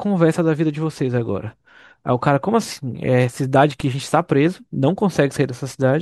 conversa da vida de vocês agora. Aí o cara, como assim? É cidade que a gente está preso, não consegue sair dessa cidade.